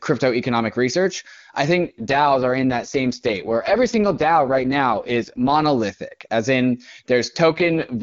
crypto economic research. I think DAOs are in that same state where every single DAO right now is monolithic, as in there's token